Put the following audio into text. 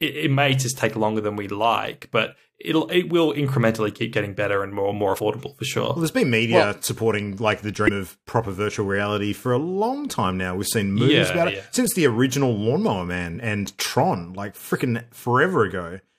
it, it may just take longer than we like, but it'll it will incrementally keep getting better and more and more affordable for sure. Well, there's been media well, supporting like the dream of proper virtual reality for a long time now. We've seen movies yeah, about it since the original Lawnmower Man and Tron, like freaking forever ago.